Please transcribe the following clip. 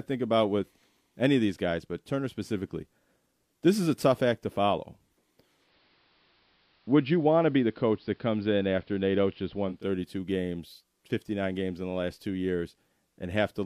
think about with any of these guys, but Turner specifically, this is a tough act to follow would you want to be the coach that comes in after Nate Oats just won 32 games, 59 games in the last two years, and have to